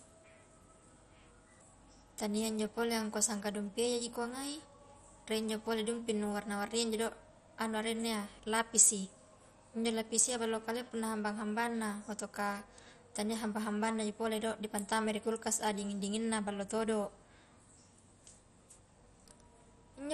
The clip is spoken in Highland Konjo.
tania njo pole angkua sangka dumpiaji ku angai, rie injo pole dumpi nu warna warnia injo do, anu arenna iya lapisi, injo lapisia ballo kalea punna hambang-hambangna ataukah tania hambang-hambangnaji pole do dipantamai ri kulkas a dingin-dinginna ballo todo, injo